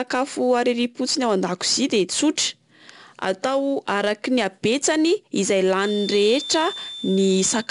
sakafo ariariam-potsiny ao an-dakozia de tsotra: atao araky ny abetsany izay lanin'ny rehetra ny sakafo